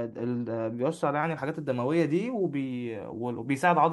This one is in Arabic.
ال... بيوسع يعني الحاجات الدمويه دي وبي... وبيساعد عضله